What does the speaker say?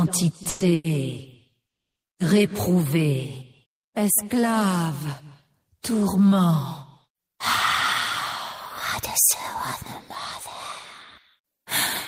Identité. Réprouvée. Esclave. Tourment.